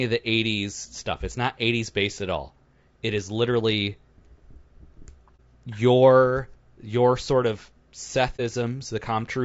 of the 80s stuff. It's not 80s based at all. It is literally your your sort of Sethisms, the